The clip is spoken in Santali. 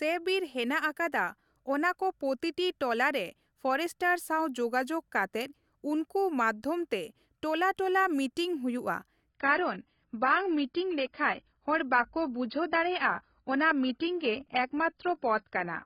ᱥᱮ ᱵᱤᱨ ᱦᱮᱱᱟᱜ ᱟᱠᱟᱫᱟ ᱚᱱᱟᱠᱚ ᱯᱚᱛᱤᱴᱤ ᱴᱚᱞᱟ ᱨᱮ ᱯᱷᱚᱨᱮᱥᱴᱟᱨ ᱥᱟᱶ ᱡᱳᱜᱟᱡᱳᱜᱽ ᱠᱟᱛᱮᱜ ᱩᱱᱠᱩ ᱢᱟᱫᱷᱚᱢ ᱛᱮ ᱴᱚᱞᱟ ᱴᱚᱞᱟ ᱢᱤᱴᱤᱱ ᱦᱩᱭᱩᱜᱼᱟ ᱠᱟᱨᱚᱱ ᱵᱟᱝ ᱢᱤᱴᱤᱝ ᱞᱮᱠᱷᱟᱡ ᱦᱚᱲ ᱵᱟᱠᱚ ᱵᱩᱡᱷᱟᱹᱣ ᱫᱟᱲᱮᱭᱟᱜᱼᱟ ᱚᱱᱟ ᱢᱤᱴᱤᱝ ᱜᱮ ᱮᱠᱢᱟᱛᱨᱚ ᱯᱚᱛᱷ ᱠᱟᱱᱟ ᱾